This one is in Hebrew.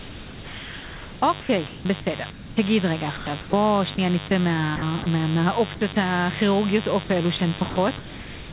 אוקיי, בסדר. תגיד רגע עכשיו, בוא שנייה נצא מה, מה, מהאופציות הכירורגיות או כאלו שהן פחות,